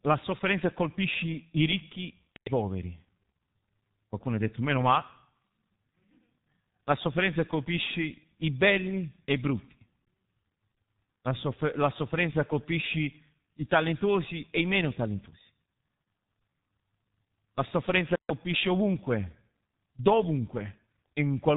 La sofferenza colpisce i ricchi e i poveri. Qualcuno ha detto meno male. La sofferenza colpisce i belli e i brutti. La, soffer- la sofferenza colpisce i talentuosi e i meno talentuosi. La sofferenza colpisce ovunque, dovunque, e in